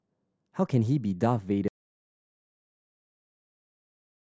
how can he be Darth Vader